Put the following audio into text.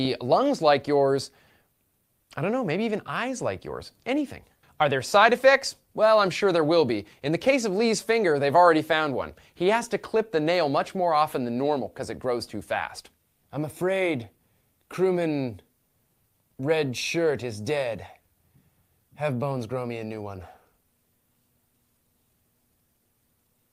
lungs like yours. I don't know, maybe even eyes like yours. Anything. Are there side effects? Well, I'm sure there will be. In the case of Lee's finger, they've already found one. He has to clip the nail much more often than normal because it grows too fast. I'm afraid crewman red shirt is dead. Have Bones grow me a new one.